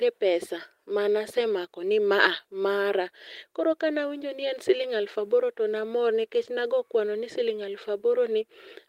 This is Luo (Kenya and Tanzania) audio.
pesa manasemako ni ma a mara. Koro kane awinjo ni en siling aluf aboro to namor nikech nago kwano ni siling aluf aboro ni